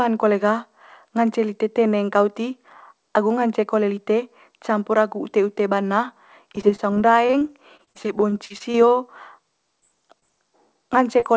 kole gah ngance lite teneng kaut i agu ngance kole lite campur agu ute ute bana ise saung ndaeng ise boncis sio ngance kole